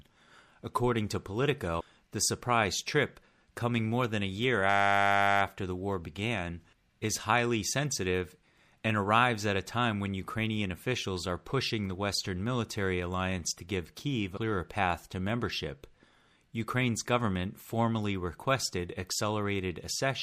According to Politico, the surprise trip, coming more than a year after the war began, is highly sensitive and arrives at a time when Ukrainian officials are pushing the Western military alliance to give Kiev clearer path to membership. Ukraine's government formally requested accelerated accession